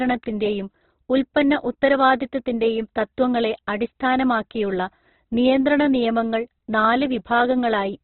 വിപുലീകരണത്തിന്റെയും ഉൽപ്പന്ന ഉത്തരവാദിത്തത്തിന്റെയും തത്വങ്ങളെ അടിസ്ഥാനമാക്കിയുള്ള നിയന്ത്രണ നിയമങ്ങൾ നാല് വിഭാഗങ്ങളായി